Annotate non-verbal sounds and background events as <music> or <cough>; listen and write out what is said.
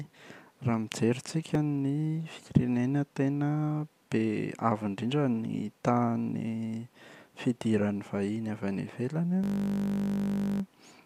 Raha mijery tsika ny <hesitation> firenena tena be <hesitation> avo indrindra ny tahan’ny fidiran’ny vahiny avy any ivelany an,